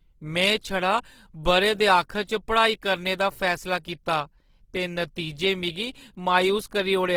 में छड़ा बʼरे दे आखर च पढ़ाई करने दा फैसला कीता ते नतीजें मिगी मायूस करी